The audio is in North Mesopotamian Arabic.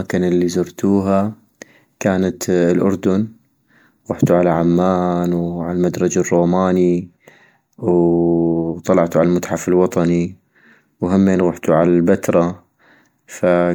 الي زرتها كانت الاردن - غحتو على عمان وعالمدرج الروماني وطلعتو عالمتحف الوطني ، وهمين غحتو عالبترا ، فكان